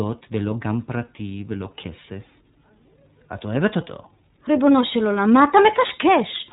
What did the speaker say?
ולא גם פרטי, ולא כסף. את אוהבת אותו. ריבונו של עולם, מה אתה מקשקש?